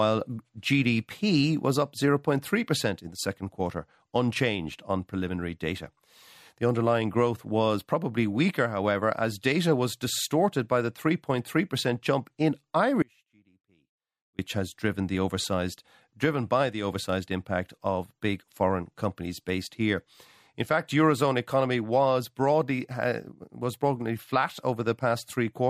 while GDP was up 0.3% in the second quarter, unchanged on preliminary data. The underlying growth was probably weaker, however, as data was distorted by the 3.3% jump in Irish which has driven the oversized driven by the oversized impact of big foreign companies based here. In fact, eurozone economy was broadly uh, was broadly flat over the past three